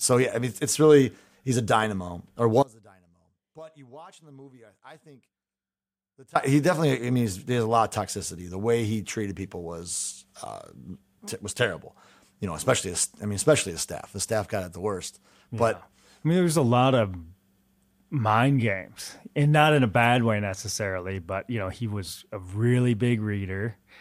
so yeah, I mean, it's really he's a dynamo or was to- he definitely. I mean, there's a lot of toxicity. The way he treated people was uh, t- was terrible. You know, especially I mean, especially the staff. The staff got it the worst. But yeah. I mean, there was a lot of mind games and not in a bad way necessarily but you know he was a really big reader